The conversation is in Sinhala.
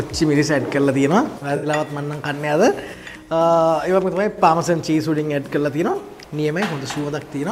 කොච්චි මිරිස ඇඩ් කරලා තියෙනවා වැදිලාවත් මන්නම් කන්නේ අද ඒවම තමයි පාමසන් චී සුඩින් ඇඩ් කරලා තියෙනවා නියමයි හොඳ සුවදක්